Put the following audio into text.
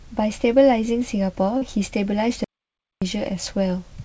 by stabilising Singapore he stabilised the Asia as well